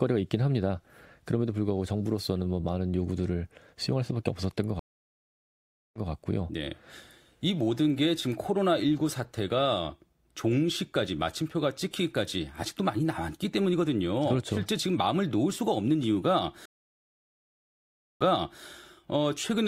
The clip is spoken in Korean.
있긴 합니다. 그럼에도 불구하고 정부로서는 뭐 많은 요구들을 수용할 수밖에 없었던 것 같고요. 네. 이 모든 게 지금 코로나 19 사태가 종식까지 마침표가 찍히기까지 아직도 많이 남았기 때문이거든요. 그렇죠. 실제 지금 마음을 놓을 수가 없는 이유가 어,